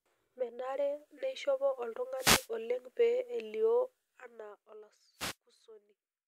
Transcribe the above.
Menare neishopo oltung'ani oleng pee elio anaa olakusoni.